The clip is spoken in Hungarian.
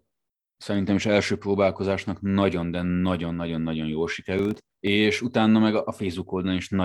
szerintem is első próbálkozásnak nagyon, de nagyon-nagyon-nagyon jól sikerült, és utána meg a Facebook oldalon is